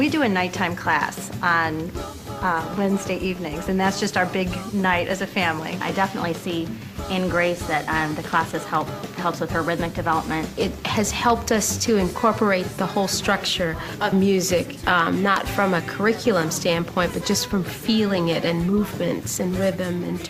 We do a nighttime class on uh, Wednesday evenings, and that's just our big night as a family. I definitely see in Grace that um, the classes help helps with her rhythmic development. It has helped us to incorporate the whole structure of music, um, not from a curriculum standpoint, but just from feeling it and movements and rhythm and